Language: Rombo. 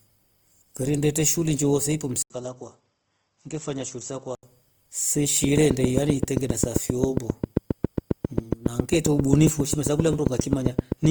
keri ngele shuuli ngefanya shuuli sakwa seshirende tengeta sha viombo hu na ngete ubunifu ngesakulia ndo nga kimanya